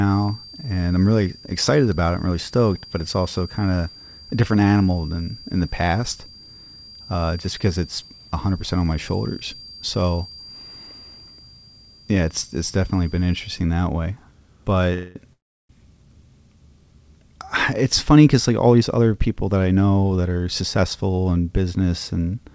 now, and I'm really excited about it. I'm really stoked, but it's also kind of a different animal than in the past, uh, just because it's 100% on my shoulders. So yeah, it's it's definitely been interesting that way, but it's funny because like all these other people that I know that are successful in business and